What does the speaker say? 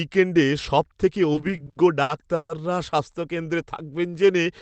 উইকেণ্ডে সবথেকে অভিজ্ঞ ডাক্তাররা স্বাস্থ্যকেন্দ্রে থাকবেন জেনে